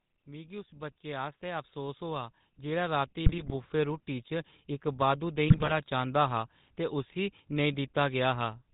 मिगी उस बच्चे आस्तै अफसोस होआ जेह्ड़ा राती दी बुफे रुट्टी च इक बाद्धू देहीं बड़ा चांह्‌दा हा ते उस्सी नेईं दित्ता गेआ हा।